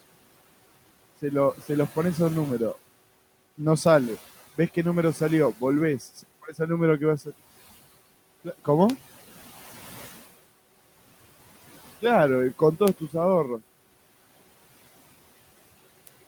se, lo, se los pones a un número. no sale. ¿Ves qué número salió? Volvés, se le parece al número que va a salir. Cla- ¿Cómo? Claro, y con todos tus ahorros.